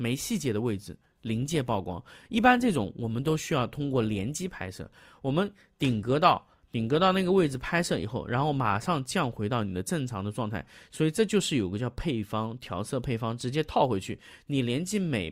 没细节的位置，临界曝光。一般这种我们都需要通过连机拍摄，我们顶格到顶格到那个位置拍摄以后，然后马上降回到你的正常的状态。所以这就是有个叫配方调色配方，直接套回去。你连机每